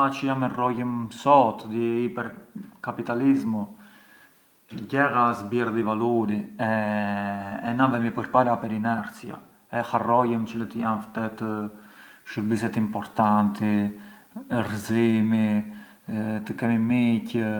çë jam e rrojëm sot, di capitalismo gjella zbier di valuri e na vemi përpara per inerzia e harrojëm çilët jan ftetë shurbiset importanti, gëzimi, të kemi miqë,